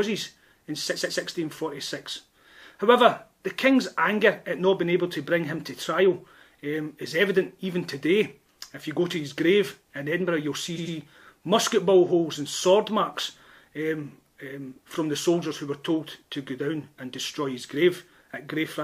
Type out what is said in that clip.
causes in 1646. However, the king's anger at not being able to bring him to trial um, is evident even today. If you go to his grave in Edinburgh, you'll see musket ball holes and sword marks um, um, from the soldiers who were told to go down and destroy his grave at Greyfriars